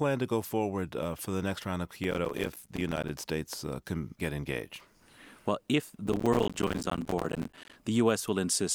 plan to go forward uh, for the next round of Kyoto if the United States uh, can get engaged? Well, if the world joins on board, and the U.S. will insist